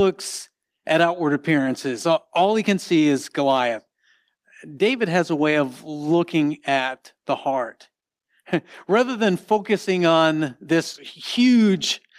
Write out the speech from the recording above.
looks at outward appearances. All he can see is Goliath. David has a way of looking at the heart. Rather than focusing on this huge